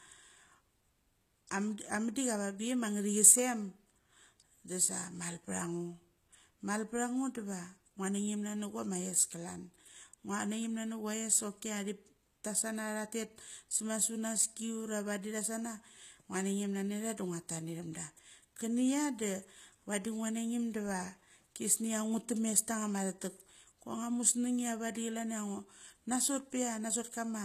amandi, amandik avangbik ama ngethsisem da sa sa mal patha ngo diva ngua nangim nani guam athoes klan ngua nangim nani guama athoes. Choki chia tha sana tha tet semachika sunaski ura vadi tha sana ngua rangim nani atha da ngu that nge chemda cheniah de vadi ngua nangim de va chesniaj vadi ngu. Temesh tanga. Ta thetek. Guama musneng chia vadi che lang chia hasot pe chia nasot kama